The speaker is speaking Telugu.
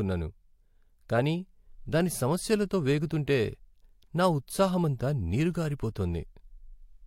కానీ దాని సమస్యలతో వేగుతుంటే నా ఉత్సాహమంతా నీరుగారిపోతోంది.